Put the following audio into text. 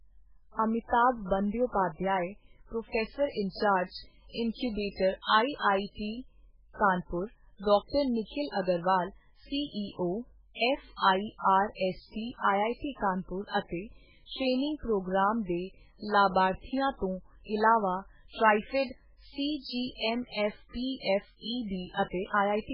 Amitabh Bandyopadhyay, professor in charge, incubator IIT Kanpur doctor Nikhil Agarwal, CEO, FIRST IIT Kanpur ਅਤੇ training program ਦੇ ਲਾਭਾਰਥੀਆਂ ਤੋਂ ਇਲਾਵਾ ਟ੍ਰਾਈਫੈੱਡ, ਸੀਜੀਐੱਮਐੱਫਪੀਐੱਫਈਡੀ, ਅਤੇ ਆਈਆਈਟੀ